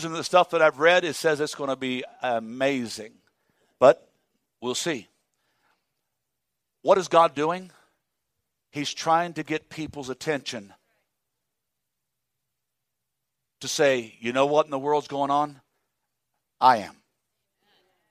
and the stuff that I've read, it says it's going to be amazing, but we'll see. What is God doing? He's trying to get people's attention to say, you know what in the world's going on? I am.